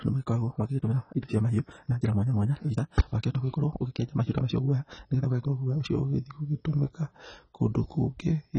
nĩ magĩkoragwo ma gĩgĩtũmĩra indo cia mahiũ na njĩra mwanyamwanya either, wakĩhota gũgĩkorwo ũgĩkĩenja mahiũ ta macio guoya, nĩ getha ũgagĩkorwo guoya ũcio ũgagĩthi gũgĩtũmĩka kũndũ kũngĩ